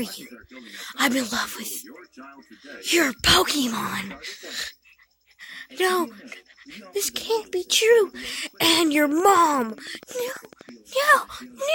you. I'm in love with your Pokemon. No, this can't be true. And your mom. No, no,